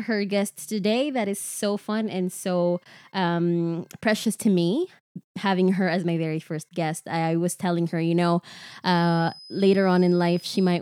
her guest today. That is so fun and so um, precious to me having her as my very first guest, I, was telling her, you know, uh, later on in life, she might